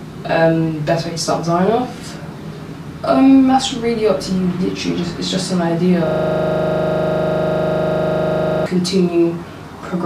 Um, best way to start design off. Um, that's really up to you. Literally, just it's just an idea continue